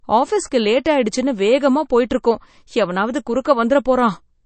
ஆபீஸ்க்கு லேட் ஆயிடுச்சுன்னு வேகமா போயிட்டு இருக்கோம் எவனாவது குறுக்க வந்துற போறான்.